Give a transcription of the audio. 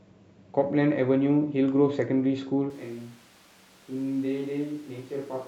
Copeland Avenue Hillgrove Secondary School and Hindhede Nature Park